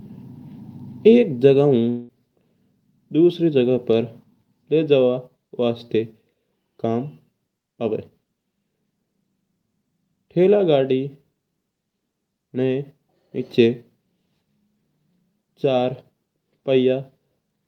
एक जग सूं दुसरी जग रखण लैन जवा वास्ता कम्म आवा। थला गाड़ी ना पिच्चा चर पता